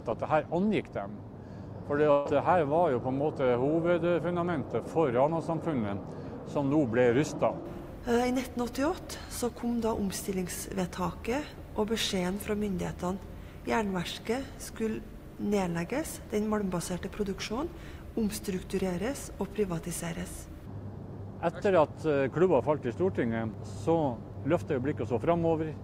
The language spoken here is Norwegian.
at det her angikk dem. For det her var jo på en måte hovedfundamentet for Rana-samfunnet som nå ble rusta. Eh, I 1988 så kom da omstillingsvedtaket og beskjeden fra myndighetene. Jernverket skulle nedlegges, den malmbaserte produksjonen omstruktureres og privatiseres. Etter at eh, klubba falt i Stortinget, så løfta vi blikket og så framover.